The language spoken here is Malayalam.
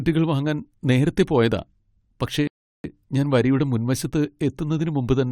വാങ്ങാൻ നേരത്തെ പോയതാ പക്ഷേ ഞാൻ വരിയുടെ മുൻവശത്ത് എത്തുന്നതിനുമുമ്പ് തന്നെ